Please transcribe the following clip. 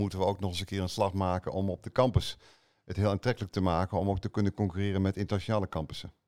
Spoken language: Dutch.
moeten we ook nog eens een keer een slag maken om op de campus het heel aantrekkelijk te maken om ook te kunnen concurreren met internationale campussen.